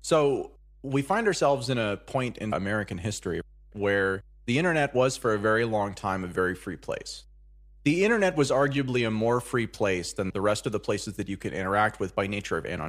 So we find ourselves in a point in American history where the internet was for a very long time a very free place. The internet was arguably a more free place than the rest of the places that you could interact with by nature of